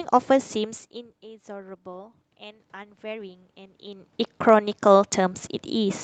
often seems inexorable and unvarying and in E chronical terms it is